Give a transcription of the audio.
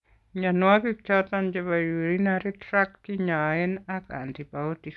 Mnyanuaigik choton chebo Urinary tract kinyae ak antibiotics